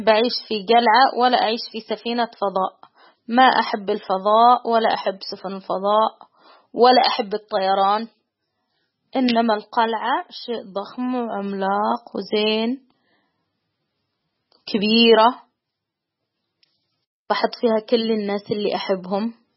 أعيش في جلعة ولا أعيش في سفينة فظاء، ما أحب الفظاء ولا أحب سفن فظاء، ولا أحب الطيران، إنما القلعة شيء ضخم وعملاق وزين، كبيرة، وأحط فيها كل الناس اللي احبهم